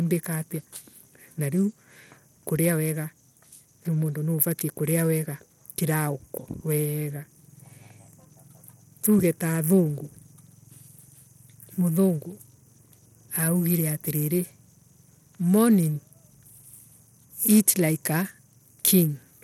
Nimbikatia Na riu kuria wega mundu nuuvatie kuria wega kirauko weega. Tuge ta athungu Muthungu augire atiriiri morning eat like a king.